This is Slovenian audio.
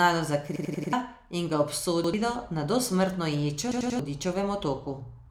za krivega in ga obsodilo na dosmrtno ječo na Hudičevem otoku.